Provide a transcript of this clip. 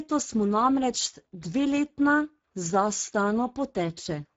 Letos mu namreč dveletna z Astano poteče.